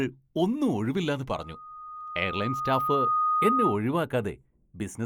ഒന്നും ഒഴിവില്ലാന്ന് പറഞ്ഞു, എയർലൈൻ സ്റ്റാഫ് എന്നെ ഒഴിവാക്കാതെ ബിസിനസ്